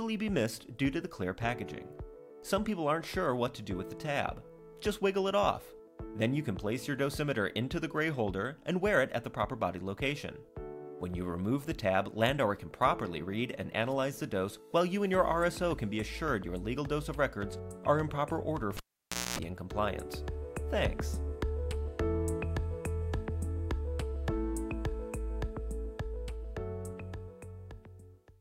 be missed due to the clear packaging. Some people aren't sure what to do with the tab. Just wiggle it off. Then you can place your dosimeter into the gray holder and wear it at the proper body location. When you remove the tab, Landauer can properly read and analyze the dose while you and your RSO can be assured your legal dose of records are in proper order for and compliance. Thanks.